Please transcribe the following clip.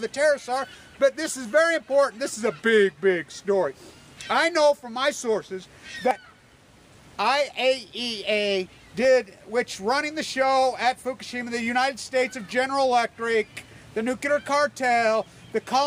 the terrorists are. But this is very important. This is a big, big story. I know from my sources that IAEA did, which running the show at Fukushima, the United States of General Electric, the nuclear cartel, the colony